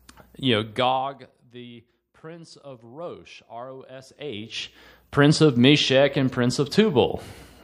you know, Gog the prince of Rosh, R O S H, prince of Meshech, and prince of Tubal.